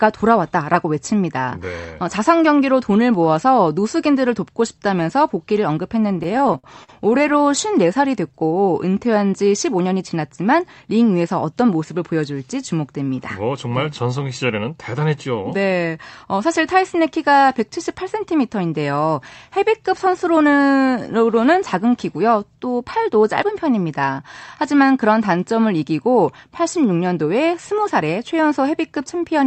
돌아왔다라고 외칩니다. 네. 어, 자산 경기로 돈을 모아서 노숙인들을 돕고 싶다면서 복귀를 언급했는데요. 올해로 54살이 됐고 은퇴한 지 15년이 지났지만 링 위에서 어떤 모습을 보여줄지 주목됩니다. 뭐 정말 전성기 시절에는 대단했죠. 그렇죠. 네. 어, 사실 타이슨의 키가 178cm인데요. 헤비급 선수로는 작은 키고요. 또 팔도 짧은 편입니다. 하지만 그런 단점을 이기고 86년도에 20살에 최연소 헤비급 챔피언이